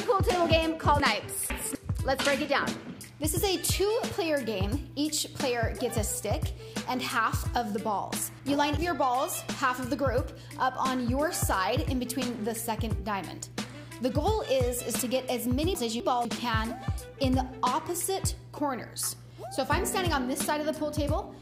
pool table game called Snipes. Let's break it down. This is a two player game. Each player gets a stick and half of the balls. You line your balls, half of the group, up on your side in between the second diamond. The goal is, is to get as many balls as you can in the opposite corners. So if I'm standing on this side of the pool table,